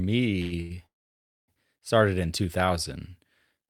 me started in 2000.